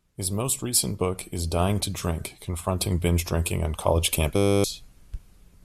His most recent book, is "Dying to Drink: Confronting Binge Drinking on College Campuses".